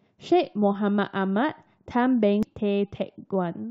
Syed Mohamed Ahmed Tan Beng Tay Teck Guan